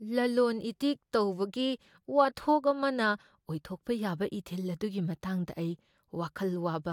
ꯂꯂꯣꯟ ꯏꯇꯤꯛ ꯇꯧꯕꯒꯤ ꯋꯥꯊꯣꯛ ꯑꯃꯅ ꯑꯣꯏꯊꯣꯛꯄ ꯌꯥꯕ ꯏꯊꯤꯜ ꯑꯗꯨꯒꯤ ꯃꯇꯥꯡꯗ ꯑꯩ ꯋꯥꯈꯜ ꯋꯥꯕ